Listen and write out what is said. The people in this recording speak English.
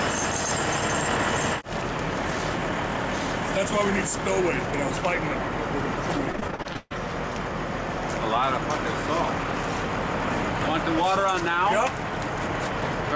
That's why we need spillways, but I was fighting them. A lot of fucking salt. Want the water on now? Yep.